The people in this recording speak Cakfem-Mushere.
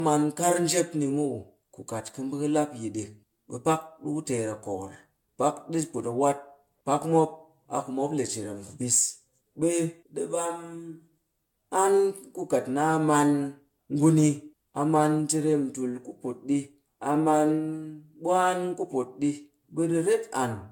man kar njep ni muw. Ku kat ka mbaa ka lap yi ɗik, ɓe pak, ɗiku teer a kokor. Pak ɗi put a wat. Pak mop, a ku mop le cirem ku bis. Ɓe ɗi ɓam an ku kat naa man nguni. A man cirem tul ku put ɗi. A man ɓwaan ku put ɗi. Ɓe ɗi ret an